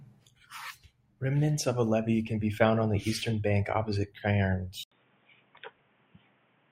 Remnants of a levee can be found on the eastern bank opposite Cairns.